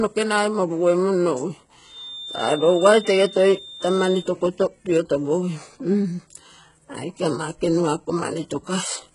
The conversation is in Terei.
noge nagai molugoimuno ui. Taa lougai tee toi taa manitogoro pioto pogim mm aike ama ekenua ako mani togasi.